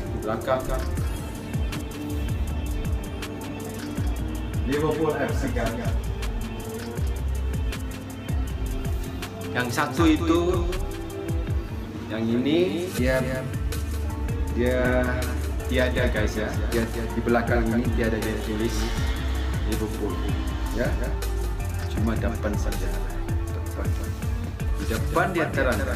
belakang Liverpool FC guys yang satu itu yang ini dia dia tiada guys ya dia di belakang ini tiada dia tulis Liverpool ya cuma depan saja depan di depan dia terang